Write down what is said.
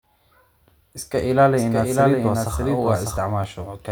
Iska ilaali inaad saliid wasakh ah u isticmaasho karinta.